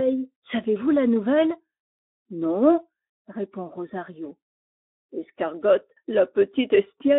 savez-vous la nouvelle non répond rosario escargotte la petite espiègle